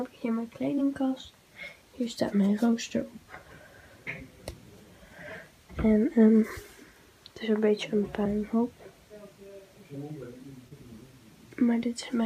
heb ik hier mijn kledingkast. Hier staat mijn rooster op. En ehm. Het is een beetje een puinhoop. Maar dit is